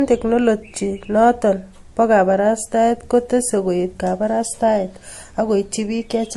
teknolochy choto bo kabarastaet ko tesee koet kabarastaet akoityi bik chechang